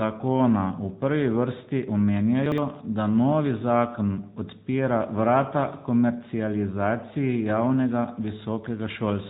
zakona v prvi vrsti omenjajo, da novi zakon odpira vrata komercializaciji javnega visokega šolstva.